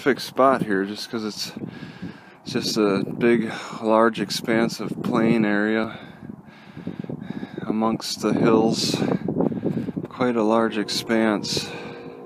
spot here just because it's just a big, large, expansive plain area amongst the hills. Quite a large expanse.